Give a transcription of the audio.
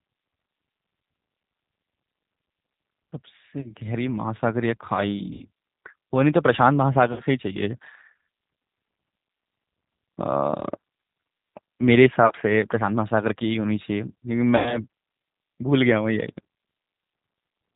सबसे गहरी महासागरीय खाई वो नहीं तो प्रशांत महासागर से ही चाहिए अ, मेरे हिसाब से प्रशांत महासागर की ही होनी चाहिए क्योंकि मैं भूल गया हूँ ये